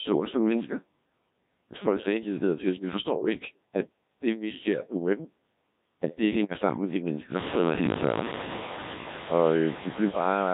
så os som mennesker så folk sagde decideret til os, vi forstår ikke, at det vi ser på webben, at det hænger sammen med de mennesker, der træder ind ad døren. Og øh, det blev bare,